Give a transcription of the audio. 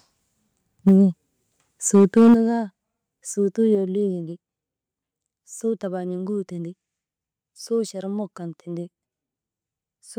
sowtuu nu kaa, sowtuu lolii windi suu tabaan̰oŋuu tindi, suu charmut kan tindi,